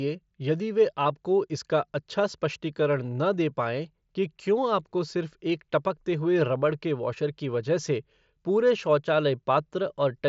लिए, यदि वे आपको इसका अच्छा स्पष्टीकरण न दे पाएँ कि क्यों आपको सिर्फ एक टपकते हुए रबड़ के वॉशर की वजह से पूरे शौचालय पात्र और